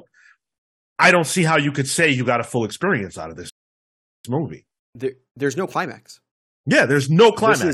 I don't see how you could say you got a full experience out of this movie. There, there's no climax. Yeah, there's no climax. This is,